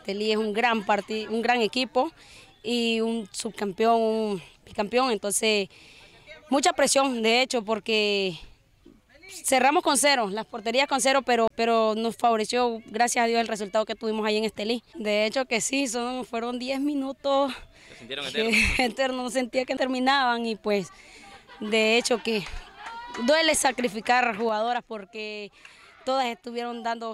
este Lee, es un gran partido, un gran equipo y un subcampeón, un bicampeón, entonces mucha presión de hecho porque cerramos con cero, las porterías con cero, pero pero nos favoreció, gracias a Dios, el resultado que tuvimos ahí en este league. De hecho que sí, son, fueron 10 minutos. Sintieron sentía que terminaban y pues de hecho que duele sacrificar jugadoras porque todas estuvieron dando